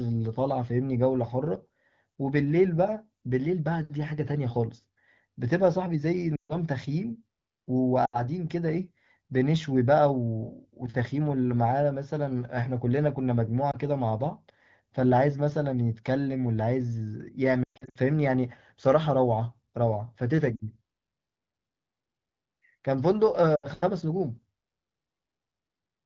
اللي طالع فاهمني جولة حرة وبالليل بقى بالليل بقى دي حاجة تانية خالص بتبقى صاحبي زي نظام تخييم و- وقاعدين كده ايه بنشوي بقى و... وتخييمه اللي معانا مثلا احنا كلنا كنا مجموعة كده مع بعض فاللي عايز مثلا يتكلم واللي عايز يعمل كده فاهمني يعني بصراحة روعة روعة فاتتك دي كان فندق آه خمس نجوم